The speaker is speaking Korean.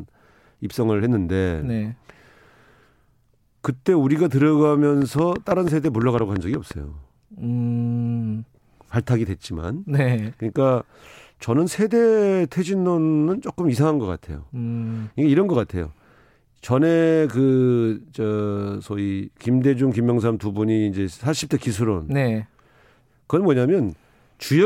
입성을 했는데 네. 그때 우리가 들어가면서 다른 세대 물러가라고 한 적이 없어요. 음. 발탁이 됐지만. 네. 그러니까 저는 세대 퇴진론은 조금 이상한 것 같아요. 음. 이게 이런 것 같아요. 전에 그 저 소위 김대중, 김명삼 두 분이 이제 40대 기술론. 네. 그건 뭐냐면 주역이